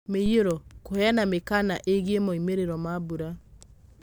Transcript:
Mũiyũro: Kũveana mĩkaana ĩgiĩ moimĩrĩro ma mbura